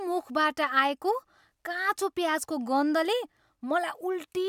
मुखबाट आएको काँचो प्याजको गन्धले मलाई उल्टी